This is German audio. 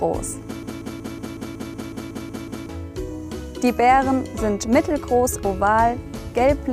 groß, Die Beeren sind mittelgroß oval, gelblich